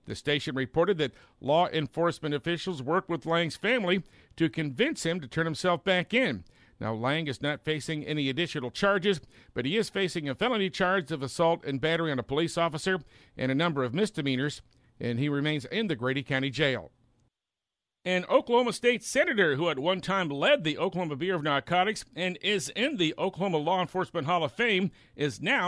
The station reported that law enforcement officials worked with Lang's family to convince him to turn himself back in. Now, Lang is not facing any additional charges, but he is facing a felony charge of assault and battery on a police officer and a number of misdemeanors, and he remains in the Grady County Jail. An Oklahoma state senator who at one time led the Oklahoma Bureau of Narcotics and is in the Oklahoma Law Enforcement Hall of Fame is now